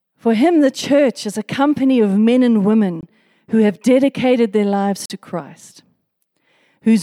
for him, the church is a company of men and women who have dedicated their lives to Christ, whose